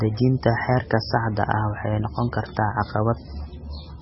Dejinta heerka saxda ah waxay noqon kartaa caqabad.